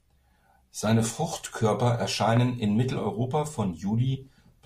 Seine Fruchtkörper erscheinen in Mitteleuropa von Juli